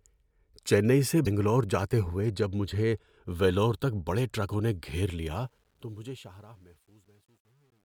چنئی سے بنگلور جاتے ہوئے جب مجھے ویلور تک بڑے ٹرکوں نے گھیر لیا تو مجھے شاہراہ محفوظ محسوس نہیں ہو رہی